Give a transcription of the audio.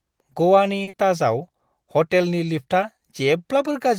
ग'वानि ताजआव ह'टेलनि लिफ्टआ जेब्लाबो